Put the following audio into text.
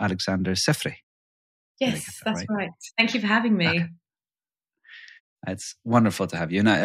Alexander Sefre. Yes, that's right? right? Thank you for having me. It's wonderful to have you, and I'd